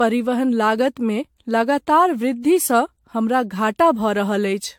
परिवहन लागतमे लगातार वृद्धिसँ हमरा घाटा भऽ रहल अछि।